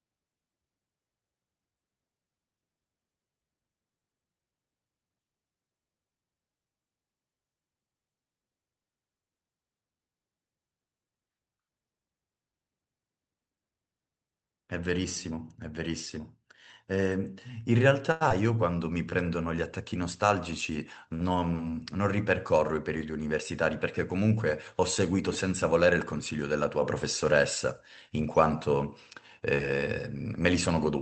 È verissimo, è verissimo. Eh, in realtà io quando mi prendono gli attacchi nostalgici non, non ripercorro i periodi universitari perché comunque ho seguito senza volere il consiglio della tua professoressa, in quanto eh, me li sono goduti,